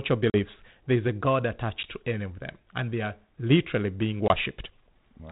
believes there's a god attached to any of them and they are literally being worshipped wow.